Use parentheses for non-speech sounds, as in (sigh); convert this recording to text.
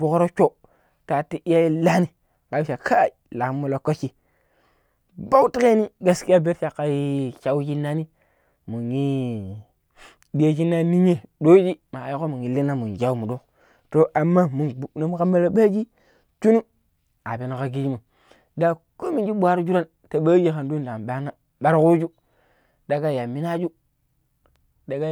maambarouco tatti iyayelani kashe kai la moi lokaci (hesitation) bautan ki geni gaskiya bautanganyi (hesitation) kywan gin lani munyi deji ninye ninya ɗooji mun illina mun shau munɗok to aman mun gbudeemu ɓeeji chunun abeno ko kijimmo ko miniji kparo shuran to ɓaaji ndan ɓaana ɓar kuju dakan yan mina ju dakaya